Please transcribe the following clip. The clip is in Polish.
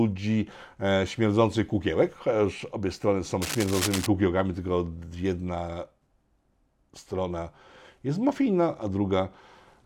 ludzi E, śmierdzących kukiełek, chociaż obie strony są śmierdzącymi kukiełkami, tylko jedna strona jest mafijna, a druga